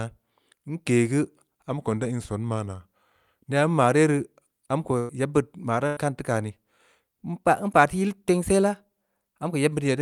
naa. nkei geu, amko nda in son maa naa. nenaa nmaa rii ye rii. amko yebn beud mai dan kan teu kani, npa-npa teu yil kpengsela. amko yebn beud yai